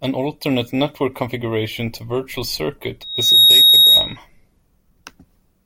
An alternate network configuration to virtual circuit is datagram.